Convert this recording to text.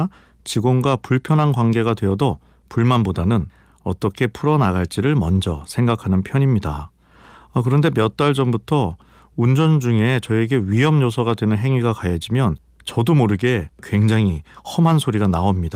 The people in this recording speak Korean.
직원과 불편한 관계가 되어도 불만보다는 어떻게 풀어나갈지를 먼저 생각하는 편입니다. 어, 그런데 몇 달 전부터 운전 중에 저에게 위험 요소가 되는 행위가 가해지면 저도 모르게 굉장히 험한 소리가 나옵니다.